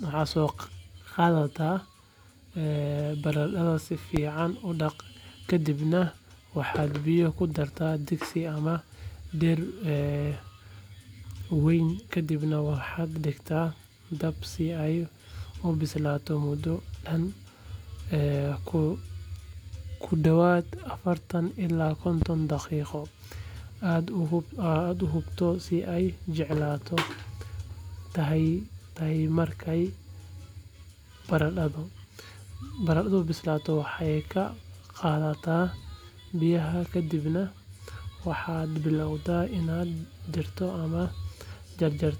soo qaadataa barandhada si fiican u dhaq kadibna waxaad biyo ku dartaa digsi ama dher weynkadibna waxaad dhigtaa dab si ay u bislaato muddo dhan ku dhawaad afartan ilaa konton daqiiqosi aad u hubto in ay jilicsan tahaymarkay barandhadu bislaato waxaad ka qaadaa biyaha kadibna waxaad bilowdaa inaad diirto ama jarjarto